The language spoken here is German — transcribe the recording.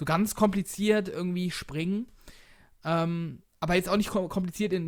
so ganz kompliziert irgendwie springen. Ähm, aber jetzt auch nicht kompliziert in